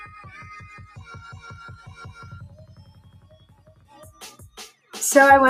So I went